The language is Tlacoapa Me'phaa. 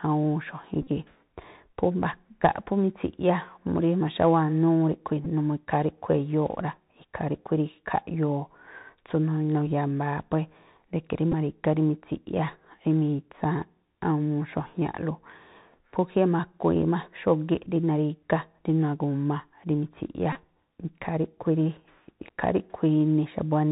awúún xuajin gii̱. Phú makaꞌ phú mitsiꞌyá mú rí ma̱xáwanúú ríꞌkhui̱, numuu ikhaa ríꞌkhui̱ eyóo̱ꞌ rá. Ikhaa ríꞌkhui̱ rí khaꞌyoo tsú nu nuyámbáá puée̱, de ke rí ma̱ri̱gá rí mitsiꞌyá, rí mitsaanꞌ awúún xuajñaꞌlú. Phú jiamakuíí má xógíꞌ rí narígá, rí nagu̱ma, rí mitsiꞌyá. Ikhaa ríꞌkhui̱ rí, ikhaa ríꞌkhui̱ ini̱ xa̱bu̱ wanii